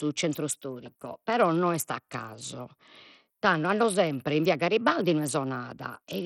su centro storico, però no est a caso, tando ando sempre in via Garibaldi inue so nada e